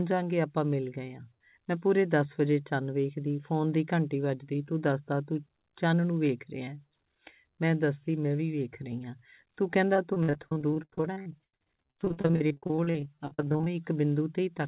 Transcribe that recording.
ਸਮਝਾਂਗੇ ਆਪਾਂ ਮਿਲ ਗਏ ਆ ਮੈਂ ਪੂਰੇ 10 ਵਜੇ ਚੰਨ ਵੇਖਦੀ ਫੋਨ ਦੀ ਘੰਟੀ ਵੱਜਦੀ ਤੂੰ ਦੱਸਦਾ ਤੂੰ ਚੰਨ ਨੂੰ ਵੇਖ ਰਿਹਾ ਹੈ ਮੈਂ ਦੱਸਦੀ ਮੈਂ ਵੀ ਵੇਖ ਰਹੀ ਹਾਂ ਤੂੰ ਕਹਿੰਦਾ ਤੂੰ ਮੈਥੋਂ ਦੂਰ ਥੋੜਾ ਹੈ ਤੂੰ ਤਾਂ ਮੇਰੇ ਕੋਲ ਹੈ ਆਪਾਂ ਦੋਵੇਂ ਇੱਕ ਬਿੰਦੂ ਤੇ ਹੀ